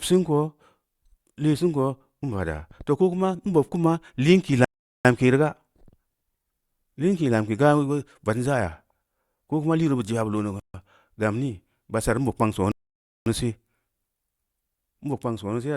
sem ko’o lesin sen ko’o an ba’a da’a toh ko’o kuma an bob kan ma’a lii an kii lamke ra ga’a lii an kii lamke ga’a ‘o’ ba’i’ baŋ am za ya’a ko’o kua liri bo’o jeya’a bə nə ga’a gam nii ba’asa’a bob kpang sona se’